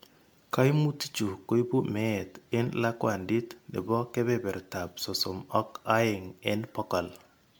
Kaimutikchu ko ibu meet eng' lakwandit nebo kebertab sosom ak aeng' eng' bokol.